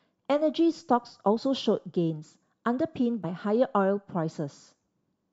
energy stocks also showed gains underpinned by higher oil prices